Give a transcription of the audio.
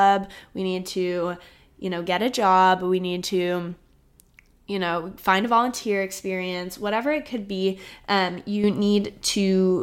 club. We need to, you know, get a job. We need to, you know, find a volunteer experience, whatever it could be. Um, you need to